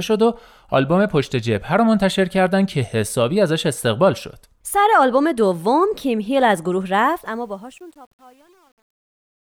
شد و آلبوم پشت جبه رو منتشر کردن که حسابی ازش استقبال شد سر آلبوم دوم کیم هیل از گروه رفت اما باهاشون تا پایان آلبوم دوم